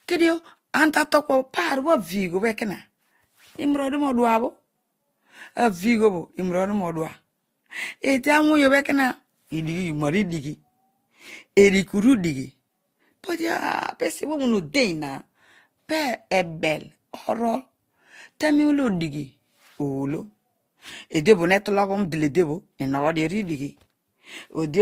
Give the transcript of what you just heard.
kedio anta tokua paro bho avigh obho ekana inamedio rooduabho, avigh obho inaradio roodua, eedi awony obho ekona idighiyio man dighi ekona idighyio nandighi edikundighi pedial pesiobho onin deun tan olo odighi oolo, odiobobha netologhu delede bho inogho dio ridighi odi